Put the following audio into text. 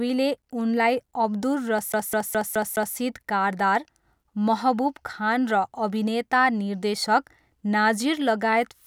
उनलाई अब्दुर रसिद कारदार, महबुब खान र अभिनेता निर्देशक नाजिरलगायत